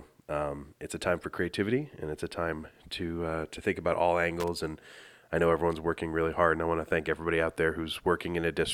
um, it's a time for creativity, and it's a time to uh, to think about all angles. And I know everyone's working really hard, and I want to thank everybody out there who's working in a